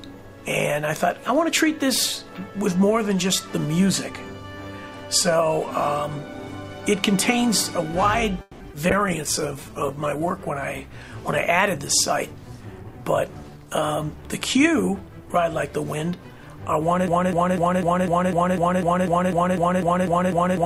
and I thought, I want to treat this with more than just the music. So um, it contains a wide variance of, of my work when I, when I added this site. But um, the cue, Ride Like the Wind, I wanted